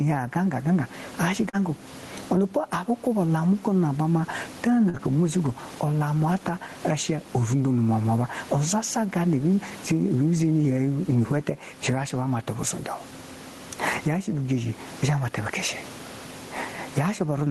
hien a ngan a zha shi agangao, iwenepo abi kube ulomo oko nama ma ta m mozhigo ulam u ata hulwo ni umwamwa aba i sha sha gana ɛbu zhinu yeu i hwan ita shi bu zhi ba mata bu sunde, yashi bu kezhe bu zha ba mata bu kezhe, yashi buruna